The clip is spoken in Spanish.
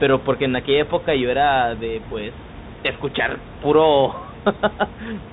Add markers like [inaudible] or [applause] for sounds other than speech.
pero porque en aquella época yo era de pues escuchar puro [laughs]